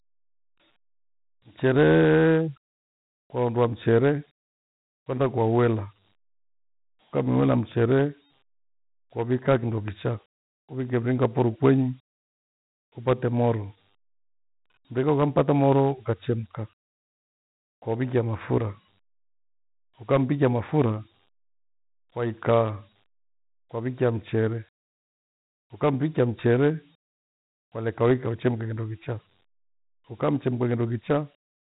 mcheree kwaondoa mchere kwaenda kwa uwela. Ukamuwela mcheree kovika kindo kichaa, uvike mringa wapho rukwenyi upate moro. Mringa ungampata moro ukamchemka kwa uwikia maphura, ukamivikia maphura kwa ikaa kwa uvikia mchere, ukamivikia mchere kwalekawika uchemke kindo kichaa. Ukamchemka kindokichaa